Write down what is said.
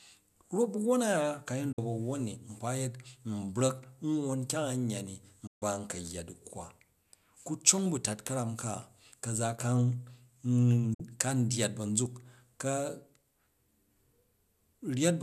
wu wwon a̱ya kayu dop a̱ wwon ni nkpa yet n drok n wwon kyang a̱ n yya ni n ba nka yya du̱kkwa ku̱ cong bu̱tat ka̱ram ka̱za kan ndyat ba̱n zuk, ka ryyat